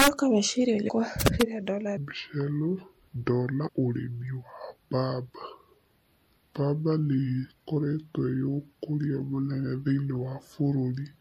ngioka meciriani makwa riria ndona mbica ino ndona urimi wa mbamba. Mbamba niekoritwo iiukuria munene thiini wa bururi